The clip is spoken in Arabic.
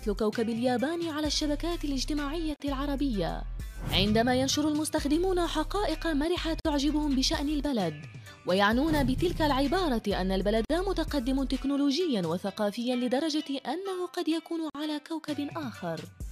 كوكب اليابان على الشبكات الاجتماعية العربية عندما ينشر المستخدمون حقائق مرحة تعجبهم بشأن البلد ويعنون بتلك العبارة أن البلد متقدم تكنولوجيا وثقافيا لدرجة أنه قد يكون على كوكب آخر